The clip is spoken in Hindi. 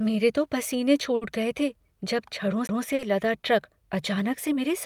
मेरे तो पसीने छूट गए थे जब छड़ों से लदा ट्रक अचानक से मेरे